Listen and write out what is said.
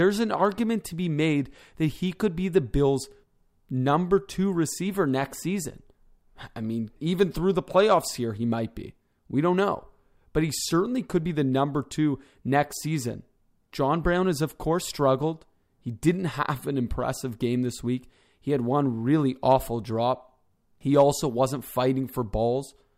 There's an argument to be made that he could be the Bills' number two receiver next season. I mean, even through the playoffs here, he might be. We don't know. But he certainly could be the number two next season. John Brown has, of course, struggled. He didn't have an impressive game this week. He had one really awful drop. He also wasn't fighting for balls,